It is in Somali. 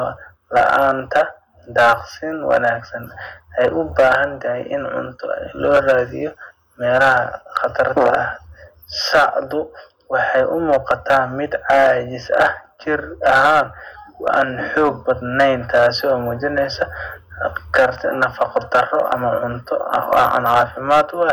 laanta daaqsin wanagsan ee u baahantahy in cunto looraadhiyo meelaha qatarta aah, sacdu waxaay u muuqata mid caajis ah jir ahan oo an xoog badneyn taasi oo muujineysa karti, nafaqo daro ama cunto aan caafimad u a